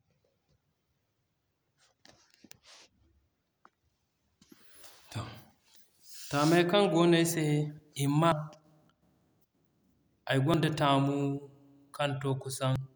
To, Taamey kaŋ goono ay se i ma, ay gonda Taamu kaŋ to kusan